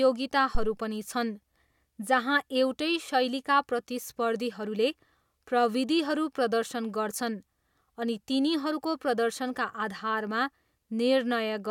प्रतियोगिताहरू पनि छन्, जहाँ एउटै शैलीका प्रतिस्पर्धीहरूले प्रविधिहरू प्रदर्शन गर्छन् अनि तिनीहरूको प्रदर्शनका आधारमा निर्णय